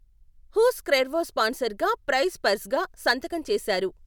Hose Cuervo స్పాన్సర్గా, prize పర్స్గా సంతకం చేశారు.